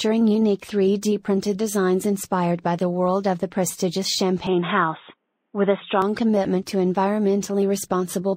featuring unique 3D printed designs inspired by the world of the prestigious Champagne House. With a strong commitment to environmentally responsible